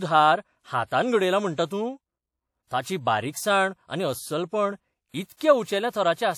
हार हातान घडयला म्हंटा तूं? ताची बारीकसाण आनी अस्सलपण इतक्या उंचेल्या थराचें